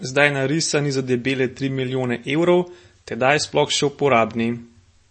zdaj narisani za debele tri milijone evrov, tedaj sploh še uporabni?